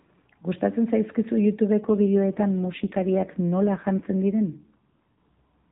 Gustatzen zaizkizu Youtubeko bideoetan musikariak nola janzten diren?